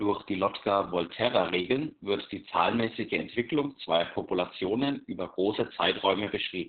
Durch die Lotka-Volterra-Regeln wird die zahlenmäßige Entwicklung zweier Populationen über große Zeiträume beschrieben.